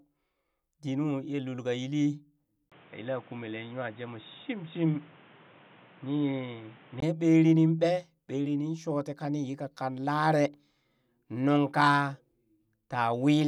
dinu yelul ka yilli ka yilla kumelee nya jet moo shimshim nii nee ɓeri nin ɓee ɓeri nin shooti kani kan laree nunka ta wili